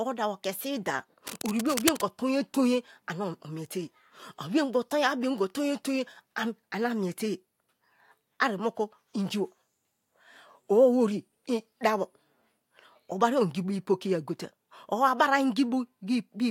or dabo ke sibi da, ori be obiogbo tonye tonye ame omie̠te̠ ye a biongbo tonye tonye a ne̠ a miete ye, ari moku ingibo or ori dabo, obari o inyi bi pokiya gote̠ or abari a ingi bi